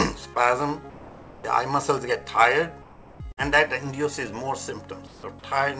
spasm. The eye muscles get tired, and that induces more symptoms of tiredness,